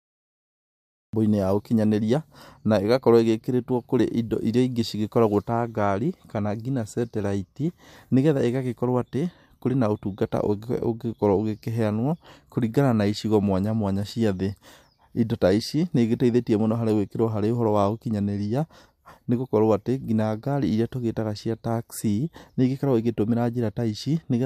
nĩgĩkoretũo mĩtamboinĩ ya ũkinyanĩria, na ĩgakorũo ĩgĩkĩrĩtũo kũrĩ indo iria ingĩ cigĩkoragũo ta ngari, kana nginya satellite, nĩgetha igagĩkorũo atĩ, kũrĩ na ũtungata ũngĩ, ũngĩkorũo ũgĩkĩheyanũo kũringana na icigo mwanya mwanya cia thĩ. Indo ta ici, nĩigĩteithĩtie mũno harĩ gũĩkĩrũo harĩ ũhoro wa ũkinyanĩria, nĩgũkorũo atĩ, nginya ngari iria tũĩtaga cia taxi, nĩigĩkoragũo igĩtũmĩra njĩra ta ici, nĩgetha